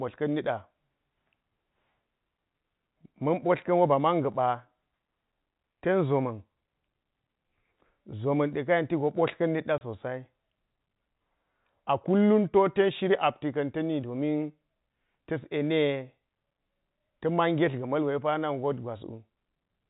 botl ka̱n niɗa ma̱n ɓotl, ka̱n wo ba ma̱n ga̱ɓa ten ẕoma̱n. Zoma̱n ɗe ka yenti go botl ka̱m nitɗa so sai a kullum to ten shiri apti ka̱n ta̱ni domin ta̱s yeni ye ta̱ ma̱n ngetl da̱ ma̱lgwe na ngot gwaswu.